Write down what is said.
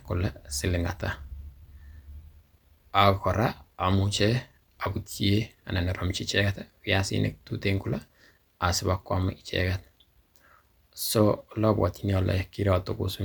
kole siling ata. Ak kora amuche abutyi anan aromchi icheget biasinik tuten kole asibakwam icheget. So oleabwotyini ole kirotokosunde